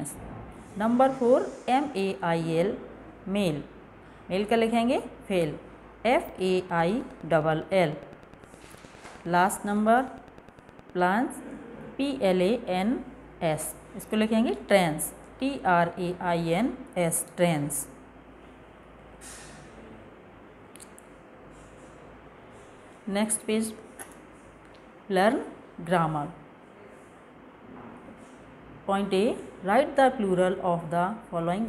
number four M A I L mail mail का लिखेंगे fail F A I double L last number plans P L A N S इसको लिखेंगे trains T R A I N S trains next page learn grammar point A write the plural of the following